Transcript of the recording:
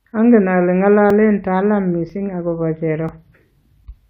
angen ale ng'alalen Talamm mising akobo jerop